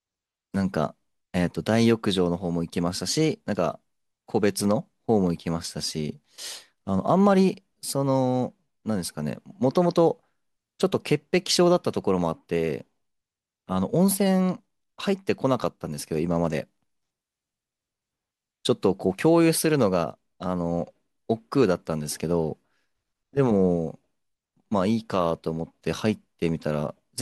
なんか、えっと、大浴場の方も行きましたし、なんか、個別の方も行きましたし、あの、あんまり、その、なんですかね、もともと、ちょっと潔癖症だったところもあって、あの、温泉入ってこなかったんですけど、今まで。ちょっとこう、共有するのが、あの、億劫だったんですけど、でも、まあいいかと思って入ってみたら、